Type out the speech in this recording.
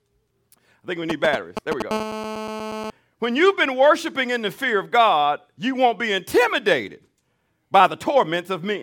I think we need batteries. There we go. When you've been worshiping in the fear of God, you won't be intimidated by the torments of men.